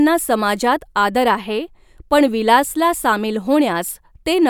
यांना समाजात आदर आहे, पण विलासला सामील होण्यास ते